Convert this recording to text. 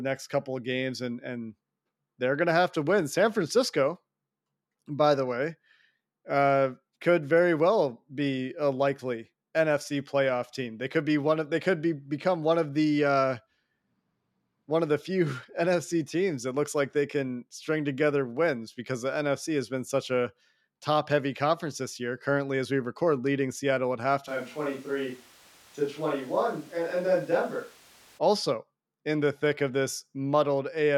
next couple of games and and they're going to have to win. San Francisco, by the way, uh, could very well be a likely NFC playoff team. They could be one of they could be become one of the uh, one of the few NFC teams that looks like they can string together wins because the NFC has been such a top heavy conference this year. Currently, as we record, leading Seattle at halftime 23 to 21. And, and, then Denver also in the thick of this muddled